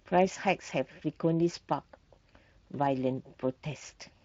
price hikes have frequently sparked violent protests